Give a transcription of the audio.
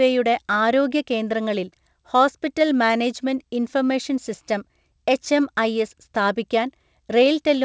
റെയിൽവേയുടെ ആരോഗ്യ കേന്ദ്രങ്ങളിൽ, hospital management information system H M I S സ്ഥാപിക്കാൻ റെയിൽ